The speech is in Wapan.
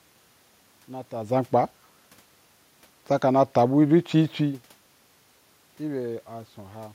na fa ɛampka tsa ka na tabu ri twitwi i bea a sond a ha